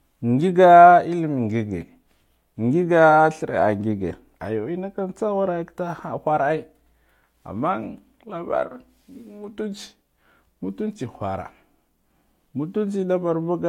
ngiga ilim ngige threa ah ngig aya enna kam tsakha ta khur ai, amma labar ngig mutunci mutunci khara mutunci da barbaga